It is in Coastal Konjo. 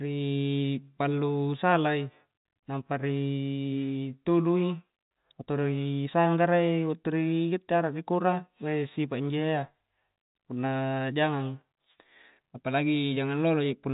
ri pallu salai' nampa riii tunu i atau riii sanggara i, battu ri gitte arak ri kura eih sipa' injo iya-ya punna jangang, apalagi jangang lolo ji punna